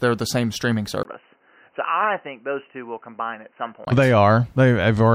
They're the same streaming service. So I think those two will combine at some point. They are. They, I've already